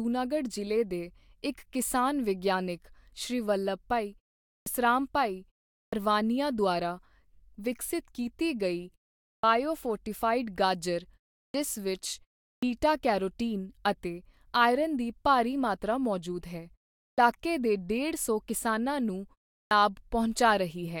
ਜੂਨਾਗੜ੍ਹ ਜ਼ਿਲ੍ਹੇ ਦੇ ਇੱਕ ਕਿਸਾਨ ਵਿਗਿਆਨੀ ਸ਼੍ਰੀ ਵੱਲਬਭਾਈ ਵਸਰਾਮਭਾਈ ਮਰਵਾਨੀਆ ਦੁਆਰਾ ਵਿਕਸਿਤ ਕੀਤੀ ਗਈ ਬਾਇਓਫੋਰਟੀਫਾਈਡ ਗਾਜਰ, ਜਿਸ ਵਿੱਚ ਬੀਟਾ ਕੈਰੋਟੀਨ ਅਤੇ ਆਇਰਨ ਦੀ ਭਾਰੀ ਮਾਤਰਾ ਮੌਜੂਦ ਹੈ, ਇਲਾਕੇ ਦੇ ਡੇਢ ਸੌ ਕਿਸਾਨਾਂ ਨੂੰ ਲਾਭ ਪਹੁੰਚਾ ਰਹੀ